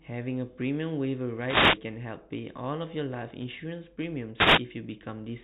having A premium waiver rider can help pay all of your life insurance premiums if you become